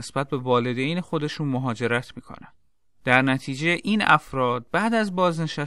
نسبت به والدین خودشون مهاجرت میکنن. در نتیجه این افراد بعد از بازنشستگی